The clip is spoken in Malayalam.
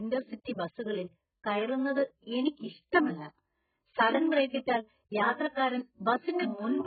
ഇന്‍റർസിറ്റി ബസ്സുകളിൽ കയറുന്നത് എനിക്ക് ഇഷ്ടമല്ല . സഡൻ ബ്രേക്കിട്ടാൽ യാത്രക്കാരൻ ബസിന്‍റെ